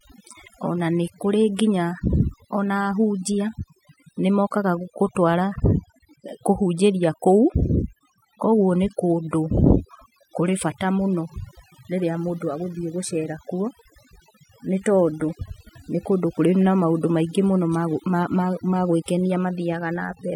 ona nĩ kũrĩ nginya ahunjia, nĩmokaga kũhunjĩria kũu, Koguo nĩ kũndũ kũrĩ bata mũno, rĩrĩa mũndũ egũthiĩ gecera kuo, nĩ tondũ, nĩ kũndũ kũrĩ na maũndũ maingĩ mũno ma gwĩkenia mathiyaga na mbere.